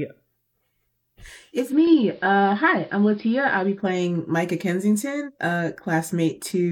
It's me. Uh, hi, I'm Latia. I'll be playing Micah Kensington, a classmate